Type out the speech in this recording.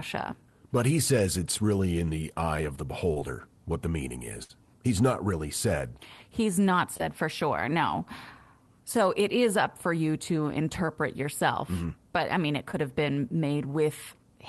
Russia. But he says it's really in the eye of the beholder what the meaning is. He's not really said. He's not said for sure, no. So it is up for you to interpret yourself. Mm-hmm. But I mean, it could have been made with